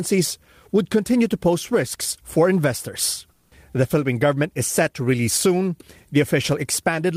would continue to pose risks for investors. The Philippine government is set to release soon the official expanded